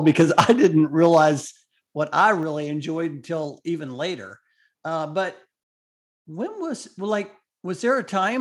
because I didn't realize what I really enjoyed until even later. Uh, but when was like, was there a time